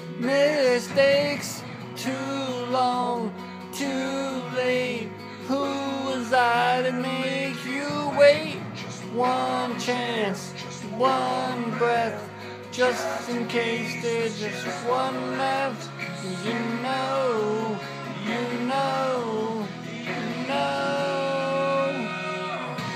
mistakes, too long, too late. Who was I to make you wait? One chance, one breath, just in case there's just one left. You know.